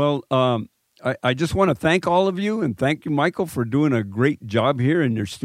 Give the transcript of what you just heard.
Well, um, I, I just want to thank all of you and thank you, Michael, for doing a great job here in your